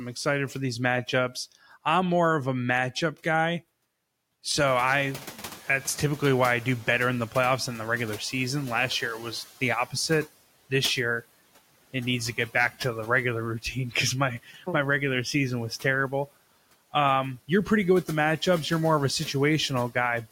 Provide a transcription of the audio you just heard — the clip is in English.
I'm excited for these matchups. I'm more of a matchup guy, so I that's typically why I do better in the playoffs than the regular season. Last year it was the opposite. This year it needs to get back to the regular routine because my my regular season was terrible. Um, you're pretty good with the matchups. You're more of a situational guy,